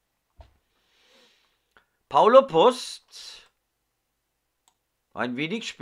Paulo Post, ein wenig